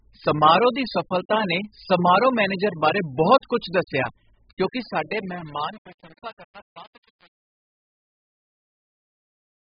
ਸਮਾਰੋਹ ਦੀ ਸਫ਼ਲਤਾ ਨੇ ਸਮਾਰੋਹ ਮੈਨੇਜਰ ਬਾਰੇ ਬਹੁਤ ਕੁੱਝ ਦੱਸਿਆ ਕਿਉਂਕਿ ਸਾਡੇ ਮਹਿਮਾਨ ਪ੍ਰਸ਼ੰਸਾ ਕਰਨਾ ਬੰਦ ਨਹੀਂ ਕਰ ਸਕੇ ਕਿ ਕਿਵੇਂ ਸੱਭ ਕੁੱਝ ਸੁਚਾਰੂ